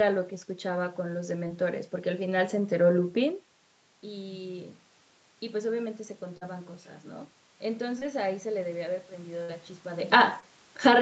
era lo que escuchaba con los dementores, porque al final se enteró Lupin y, y pues obviamente se contaban cosas, ¿no? Entonces ahí se le debía haber prendido la chispa de, ah, Harry